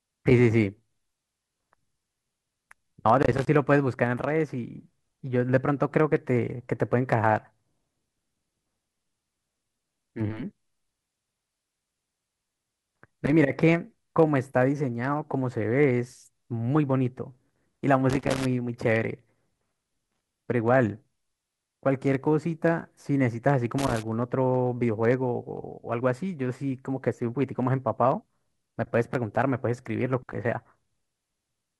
Sí, sí, sí. No, de eso sí lo puedes buscar en redes y, y yo de pronto creo que te, que te puede encajar. No, y mira que como está diseñado, como se ve, es muy bonito. Y la música es muy, muy chévere. Pero igual, cualquier cosita, si necesitas así como de algún otro videojuego o, o algo así, yo sí como que estoy un poquitico más empapado. Me puedes preguntar, me puedes escribir, lo que sea.